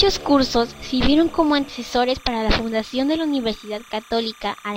cursos sirvieron como antecesores para la fundación de la Universidad Católica